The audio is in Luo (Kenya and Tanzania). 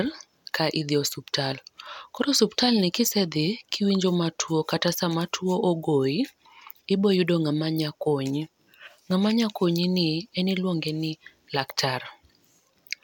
ka idhi osiptal. Koro osiptal ni kisedhi ki iwinjo matuo kata saa ma tuo ogoyi ibo yudo ng'ama nya konyi. Ng'ama nya konyi ni en iluonge ni laktar